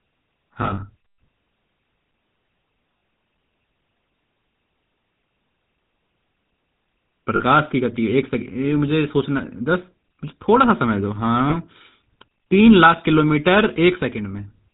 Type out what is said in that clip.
हाँ प्रकाश की गति एक सेकंड ये मुझे सोचना दस मुझे थोड़ा सा समय दो हाँ तीन लाख किलोमीटर एक सेकंड में